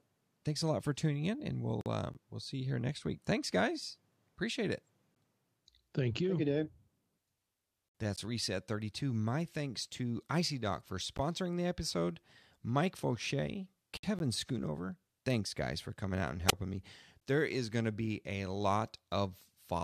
Thanks a lot for tuning in and we'll, uh, we'll see you here next week. Thanks guys. Appreciate it. Thank you. Thank you, Dave. That's Reset 32. My thanks to Icy Dock for sponsoring the episode, Mike Faucher, Kevin Schoonover. Thanks, guys, for coming out and helping me. There is going to be a lot of follow